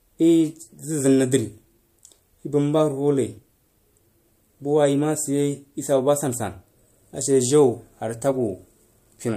i zə nəng dri ibəm bahuruhwo nai, bəg wah yi masid yei isa bəg ba sansan. A she jau a rəg tag wu zimi